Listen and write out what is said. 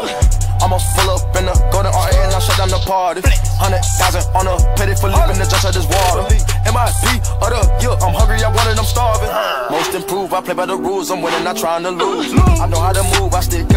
I'ma fill up in the golden RA and I shut down the party. Hundred thousand on a petty for leaving the judge I just water. MIP Other, yeah, I'm hungry, I want it, I'm starving. Most improved, I play by the rules, I'm winning, not trying to lose. I know how to move, I stick